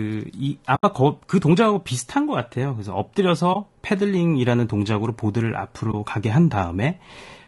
그, 이, 아마 거, 그 동작하고 비슷한 것 같아요. 그래서 엎드려서 패들링이라는 동작으로 보드를 앞으로 가게 한 다음에